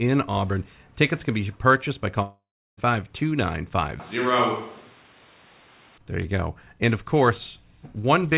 in Auburn. Tickets can be purchased by calling 795 2950. There you go. And of course, one big